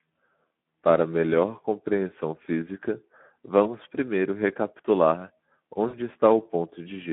Para melhor compreensão física, vamos primeiro recapitular onde está o ponto de